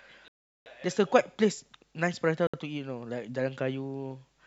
there's a quite place nice prata to eat you know like Jalan-Kayu